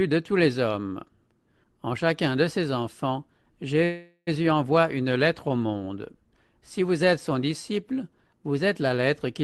de tous les hommes. En chacun de ses enfants, Jésus envoie une lettre au monde. Si vous êtes son disciple, vous êtes la lettre qu'il